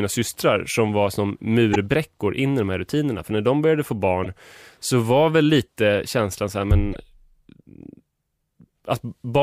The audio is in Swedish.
mina systrar som var som murbräckor in i de här rutinerna. För när de började få barn så var väl lite känslan så här, men att